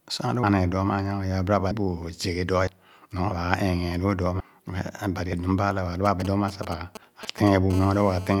Sor alō āna ē dōō ama a’nyor-ee ā barà ba bu zege dōō áyà nɔ baa ɛɛghàn lóó dóó amà. Meh bari dum ba alabà lo’a ab‘a dōō amà sah ba tɛɛn bu nu’alō waa tɛɛn